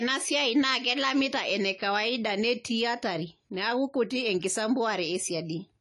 ena siai naa kelamita enekawaida netii hatari naaku kuti enkisampuare e siadi.